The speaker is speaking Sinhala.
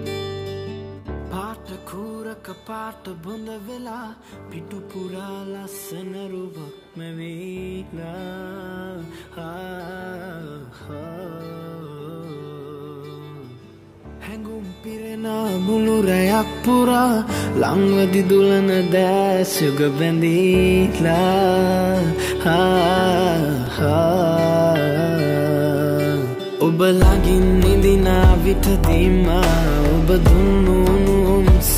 කූරක පාට බොඳ වෙලා පිටු පුරා ලස්සන රුවක්ම වේලා හැඟුම් පිරෙන මුළු රැයක් පුරා ලංවදි දුලන දෑසුග බැඳීලා ඔබ ලගින් නිදිනා විටදීම ඔබ දුන්නු